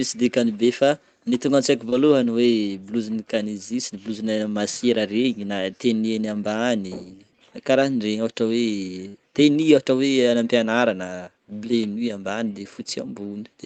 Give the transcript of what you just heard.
misy dikany be fa ny tonga antsaiko voalohany de hoe blouse'ny Canisius, blouse-nay amy masera regny na tenue any ambany karahakarahan'iregny, ohatra hoe tenue ohatra hoe any ampianaragna: bleu nuit ambany de fotsy ambony de